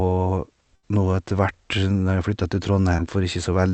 Og nå etter hvert når jeg flytta til Trondheim for ikke så veldig